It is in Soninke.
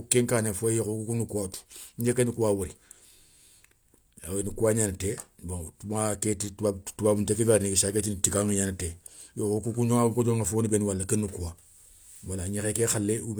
ken kané, fo yéyi kho kouna kouyatou, nké kenda kouya wori, ina kouwa gnana té bon, koma ké ti toubabou nté ké ga rini sakéti tiganou gnana té, yo koukouŋa woga dioŋa fonbéni wala kéni kouwa wala gnékhé ké khalé oubien